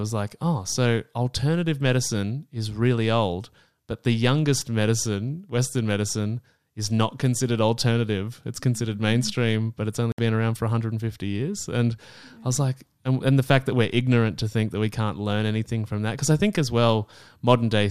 was like, oh, so alternative medicine is really old, but the youngest medicine, Western medicine, is not considered alternative. It's considered mm-hmm. mainstream, but it's only been around for 150 years. And I was like, and, and the fact that we're ignorant to think that we can't learn anything from that, because I think as well, modern day